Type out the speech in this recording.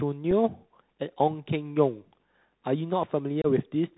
Choo Neo and Ong Keng Yong are you not familiar with these